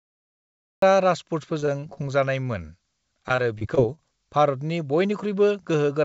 हाड़ा राजपूतफोरजों खुंजानायमोन आरो बिखौ भारतनि बयनिख्रुइबो गोहो